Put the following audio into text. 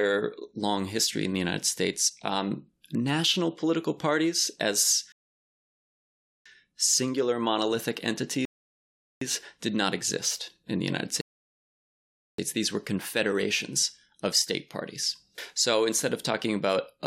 their long history in the United States, um, national political parties, as singular monolithic entities, did not exist in the United States. These were confederations of state parties. So instead of talking about